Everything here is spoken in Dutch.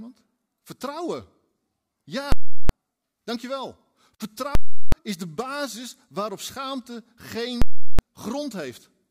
iemand? Vertrouwen. Ja, dankjewel. Vertrouwen is de basis waarop schaamte geen grond heeft.